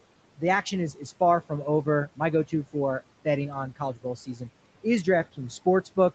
the action is is far from over. My go-to for betting on college bowl season is DraftKings Sportsbook.